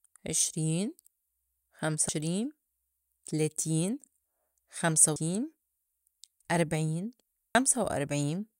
عشرين، خمسة وعشرين، تلاتين، خمسة وتلاتين، أربعين، خمسة وأربعين،